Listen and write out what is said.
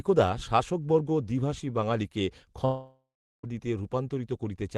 একদা শাসকবর্গ দ্বিভাষী বাঙালিকে খঞ্জ বাংলাবাদীতে রূপান্তরিত করিতে